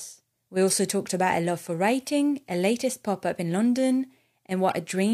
We also talked about her love for writing, a latest pop up in London, and what her dreams